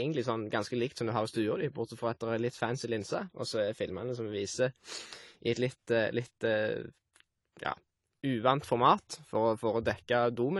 Egentlig sånn ganske likt som du har i stua di, bortsett fra at der er litt fancy linse, og så er filmene som vi viser, i et litt litt, ja, uvant format for å for å dekke domen